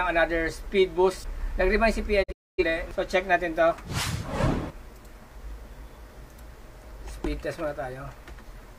silang another speed boost. Nag-remind si PLDT uli. So check natin to. Speed test muna tayo.